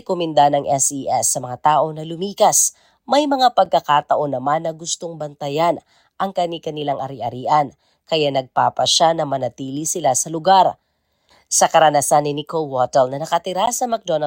inirekomenda ng SES e sa mga tao na lumikas may mga pagkakataon naman na gustong bantayan ang kani-kanilang ari-arian, kaya nagpapasya na manatili sila sa lugar. Sa karanasan ni Nicole Wattle na nakatira sa McDonald